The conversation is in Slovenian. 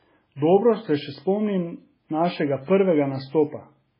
Dobro se še spomnim našega prvega nastopa.